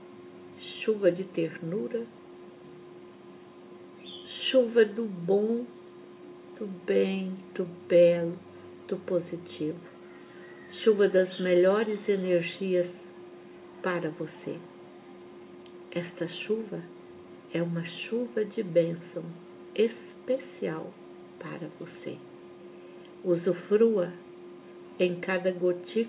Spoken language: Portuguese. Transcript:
chuva de ternura, chuva do bom, do bem, do belo, do positivo. Chuva das melhores energias para você. Esta chuva é uma chuva de bênção especial para você usufrua em cada gotícula